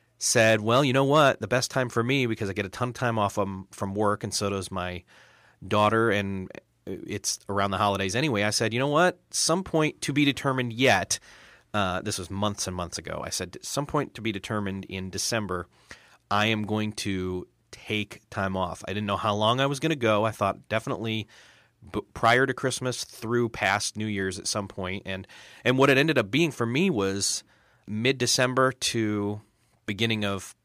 said, well, you know what, the best time for me because I get a ton of time off from um, from work, and so does my daughter, and uh, it's around the holidays anyway. I said, you know what, some point to be determined yet. Uh, this was months and months ago. I said, at some point to be determined in December, I am going to take time off. I didn't know how long I was going to go. I thought definitely prior to Christmas through past New Year's at some point, and and what it ended up being for me was mid December to beginning of